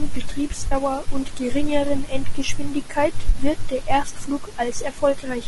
Betriebsdauer und geringeren Endgeschwindigkeit wird der Erstflug als erfolgreich